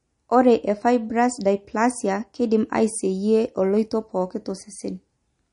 Ore eFibrous dysplasia keidim aiseyie oloito pooki tosesen.